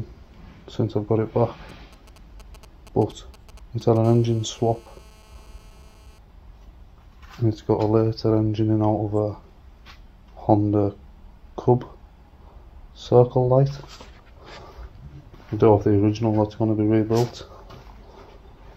since I've got it back but it's had an engine swap and it's got a later engine in out of a Honda Cub circle light I do have the original that's going to be rebuilt